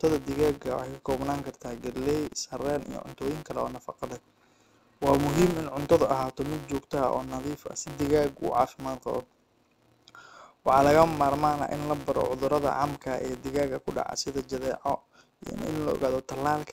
digaagga waxay ka koobnaan kartaa galley, sarreen, iyo cuntooyin kale oo nafaqo leh. Waa muhiim in cuntadu ahaato mid joogto ah oo nadiif ah si digaaggu u caafimaad qabo. Waxaa lagama maarmaan ah in la baro cudurrada caamka ah ee digaagga ku dhaca sida jadeeco iyo in la ogaado tallaalka